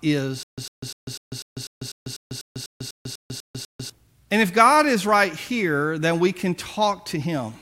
is And if God is right here, then we can talk to Him.